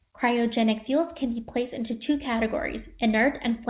Cryogenic fuels can be placed into two categories: inert and